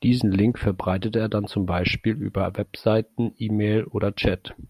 Diesen Link verbreitet er dann zum Beispiel über Webseiten, E-Mail oder Chat.